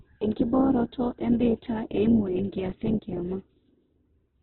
enkibooroto ebiitia eimu enkias ekiama